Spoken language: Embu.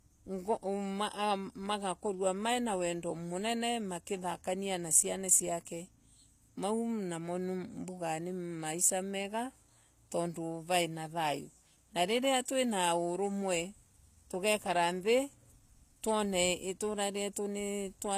magakorua mina wendo munene makithania na siana siake mau namo mbugaga ni maisa mega tondu vai na thayo. Na riria twina urumwe. tugekara thii twone itura rieto